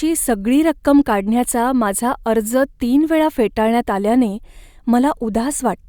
सगळी रक्कम काढण्याचा माझा अर्ज तीन वेळा फेटाळण्यात आल्याने मला उदास वाटतंय.